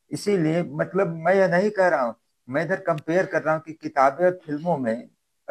इसीलिए मतलब मैं यह नहीं कह रहा हूँ मैं इधर कंपेयर कर रहा हूँ कि किताबें और फिल्मों में